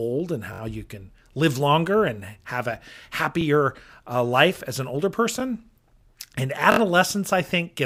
old and how you can live longer and have a happier uh, life as an older person. And adolescents, I think, get